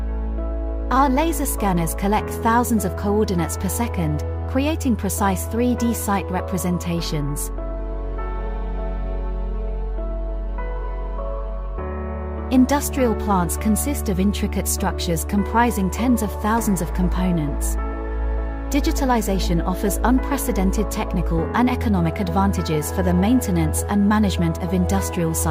Our laser scanners collect thousands of coordinates per second, creating precise 3D site representations. Industrial plants consist of intricate structures comprising tens of thousands of components. Digitalization offers unprecedented technical and economic advantages for the maintenance and management of industrial